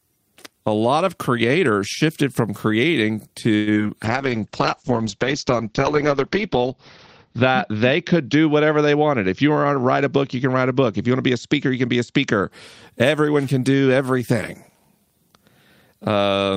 a lot of creators shifted from creating to having platforms based on telling other people that they could do whatever they wanted. If you want to write a book, you can write a book. If you want to be a speaker, you can be a speaker. Everyone can do everything. Um,